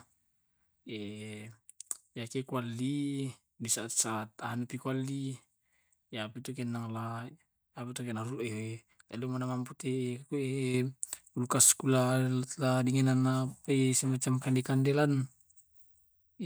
iya ke kualli di saat-saat anupi kualii iyapi tu kenaala, iyapi tu kenaala kulkasku la la dingina la pe semacam kande kande lan